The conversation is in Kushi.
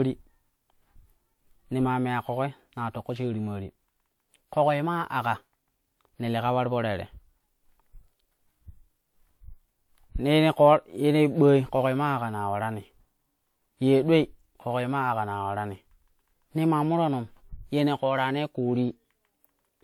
maari, ne maa uleya ƙoƙoi ne ta toƙƙo shaari maari, ƙoƙoi maa aka ne leka ular po tere “ye – ne ɓei” ƙoƙoi maa aka naa ularani yei dulei ƙoƙoi maa aka na ularani, ne maa muroronom, ye ne ƙoranei ƙoori